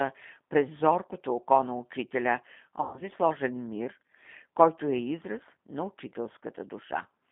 през зоркото око на учителя онзи сложен мир, който е израз на учителската душа.